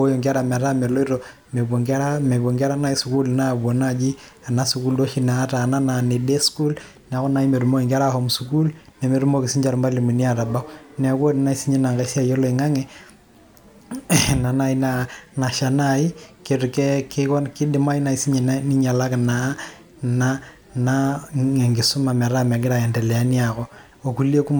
nkera metaa meloto, mepo nkera sukuula naa naji ena sukuul soi oshi naata ena naa dei sukuul, neaku naa metumoki nkera aashom sukul, nemetumoki sii ninche irmwalumuni atabau. Naaku ore sii ninye ina nkae siai eloing'ang'e ina nai naa nashata nai keidimayu sii inye neiynalaki naa ina ninye nkisuma mataa megira aiendelea okulie kumok